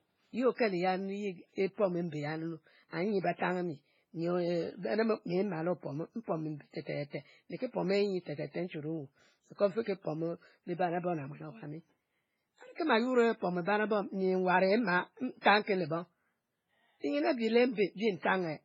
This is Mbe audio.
yi okelo ye epomo mbe yanu and nyi befang e'mi mi beban mmalo opomu mpomo mbe te te te, nriki pom e'e’ nyi te te te nchur mwuh beco mfikipo biban ebom le buan abami arikima yuor apom biban e'bom mi mwan mi ma mfan ke libong binyin abi le mbe